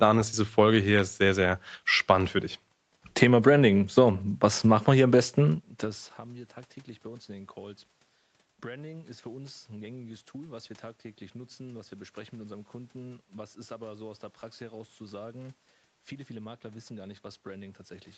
dann ist diese Folge hier sehr, sehr spannend für dich. Thema Branding. So, was machen wir hier am besten? Das haben wir tagtäglich bei uns in den Calls. Branding ist für uns ein gängiges Tool, was wir tagtäglich nutzen, was wir besprechen mit unserem Kunden. Was ist aber so aus der Praxis heraus zu sagen? Viele, viele Makler wissen gar nicht, was Branding tatsächlich